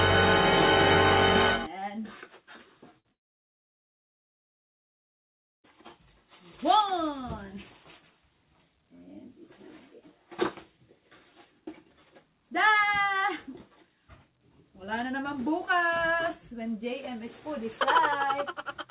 One! And this one again. Da! Wala na naman bukas when JMS Food is live.